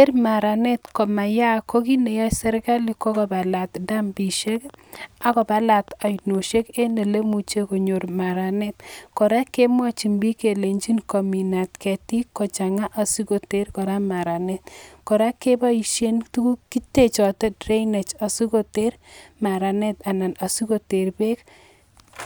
maranet komayaak ko kit ne yoe serikali ko: kobalat dambishek ii, ak kobalat oinoshek en ole imuche konyor maranet. Kora kemwochin bik kelenjin kominat ketik ko chang'a asi koter kora maranet. Kora keboishen tuguk - kitechote drainage asi koter maranet ana asi koter beek.